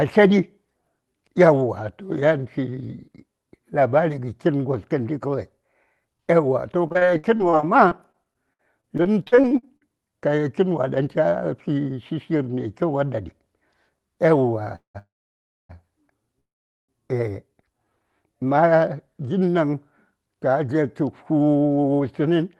tledi yauwa to yanchi labarigə kitn gos kəndi kawai yauwa to ka yel kitn wa ma ləpm tsən ka yel kitn daŋ cha fi shishirmai kyau a daɗi aeywa ae ma gin daŋ taya jettə fu tsənni